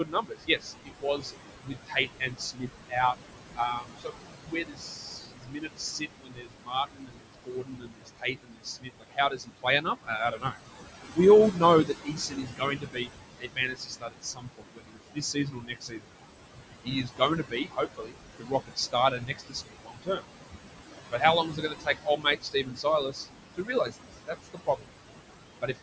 numbers. Yes, it was with Tate and Smith out. Um, so where does his minutes sit when there's Martin and there's Gordon and there's Tate and there's Smith? Like, how does he play enough? Uh, I don't know. We all know that Eason is going to be a fantasy stud at some point, whether it's this season or next season. He is going to be, hopefully, the rocket starter next to Smith long term. But how long is it going to take old mate Stephen Silas to realise this. That's the problem. But if